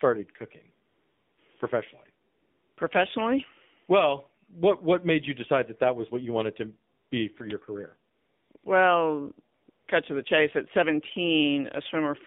started cooking professionally? Professionally? Well, what what made you decide that that was what you wanted to be for your career? Well, cut to the chase. At 17, a swimmer